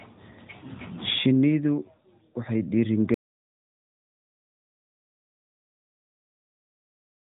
Shinnidu waxay dhiirigelin